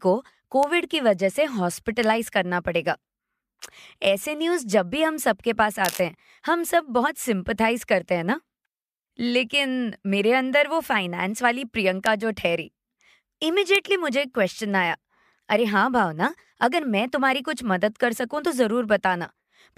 को कोविड की वजह से हॉस्पिटलाइज करना पड़ेगा ऐसे न्यूज़ जब भी हम सबके पास आते हैं हम सब बहुत सिंपथाइज करते हैं ना लेकिन मेरे अंदर वो फाइनेंस वाली प्रियंका जो ठहरी इमिजिएटली मुझे एक क्वेश्चन आया अरे हाँ भावना अगर मैं तुम्हारी कुछ मदद कर सकूँ तो ज़रूर बताना